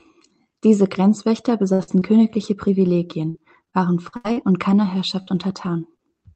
Diese Grenzwächter besaßen königliche Privilegien, waren frei und keiner Herrschaft untertan.